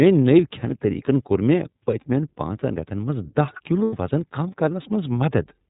میٲنۍ نٔوۍ كھینہٕ طریقن كو٘ر مےٚ پٔتمین پانژَن ریتن منز دَہ کلو وزن کم کرنس منز مدد۔